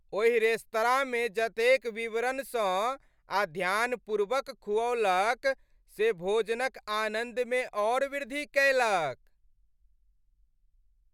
ओहि रेस्तरांमे जतेक विवरण सँ आ ध्यानपूर्वक खुऔलक से भोजन क आनन्द मे औऱ वृद्धि कएलक ।